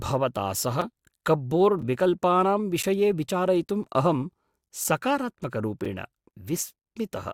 भवता सह कप्बोर्ड् विकल्पानां विषये विचारयितुं अहं सकारात्मकरूपेण विस्मितः